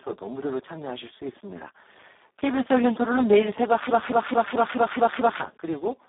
무료로 참여하실 수 있습니다. KBS 열린 토론은 매일 새벽 그리고